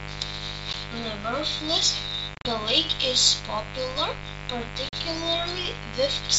Nevertheless, the lake is popular particularly with